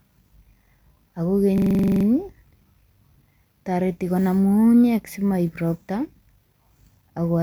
ak kogeny, toreti konam ng'ung'unyek simaib robta ago